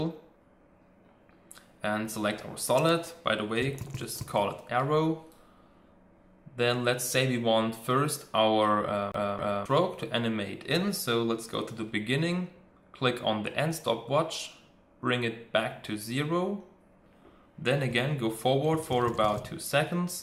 and select our solid. By the way, just call it arrow. Then let's say we want first our um, stroke to animate in. So let's go to the beginning, click on the end stopwatch, bring it back to zero. Then again, go forward for about two seconds